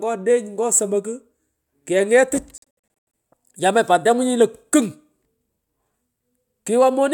ngo odeny ngo somok uuh kenget tuch nyamanyi pantangu nyi lo kung kiwa